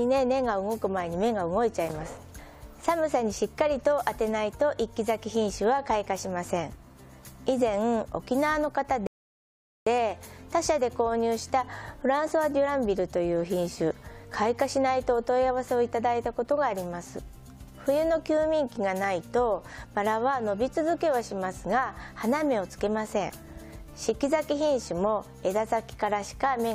ね根が動く前に芽が動いちゃいます寒さにしっかりと当てないと一気咲き品種は開花しません以前沖縄の方で他社で購入したフランソワ・デュランビルという品種開花しないとお問い合わせをいただいたことがあります冬の休眠期がないとバラは伸び続けはしますが花芽をつけません四季咲き品種も枝先からしか芽